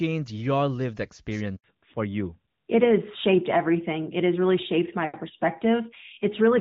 changed your lived experience for you? It has shaped everything. It has really shaped my perspective. It's really